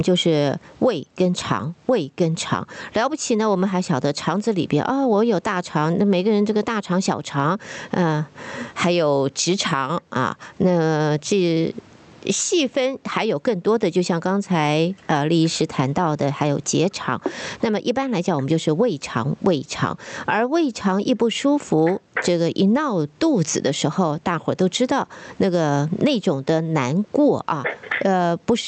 就是胃跟肠，胃跟肠了不起呢，我们还晓得肠子里边啊，我有大肠，那每个人这个大肠、小肠，嗯，还有直肠啊，那这。细分还有更多的，就像刚才呃，李医师谈到的，还有结肠。那么一般来讲，我们就是胃肠胃肠，而胃肠一不舒服，这个一闹肚子的时候，大伙都知道那个那种的难过啊，呃，不